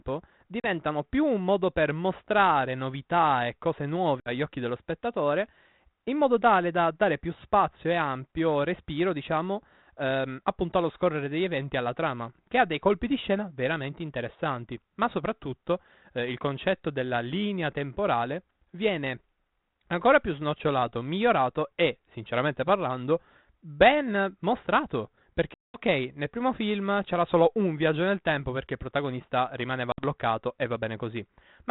diventano più un modo per mostrare novità e cose nuove agli occhi dello spettatore, in modo tale da dare più spazio e ampio respiro, diciamo, ehm, appunto allo scorrere degli eventi e alla trama, che ha dei colpi di scena veramente interessanti. Ma soprattutto eh, il concetto della linea temporale viene ancora più snocciolato, migliorato e, sinceramente parlando, ben mostrato. Perché, ok, nel primo film c'era solo un viaggio nel tempo perché il protagonista rimaneva bloccato e va bene così. Ma